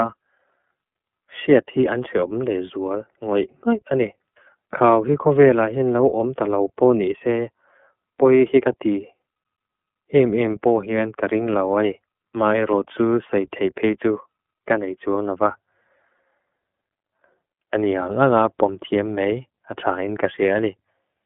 Sieti anche om lezua ngoy ngoy ane. Kao hikovela hinlaw om talawpo nise boi hikati. Eem eem pohian karin law ane. Mai roju saite peju. Ganeijuan lava. Ania nga la bom tiem mei. Atahin kaxia ane.